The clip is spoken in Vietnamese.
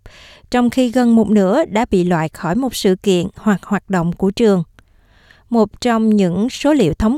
trong khi gần một nửa đã bị loại khỏi một sự kiện hoặc hoạt động của trường. Một trong những số liệu thống